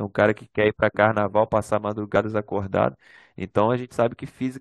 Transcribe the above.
um cara que quer ir para carnaval, passar madrugadas acordado. Então a gente sabe que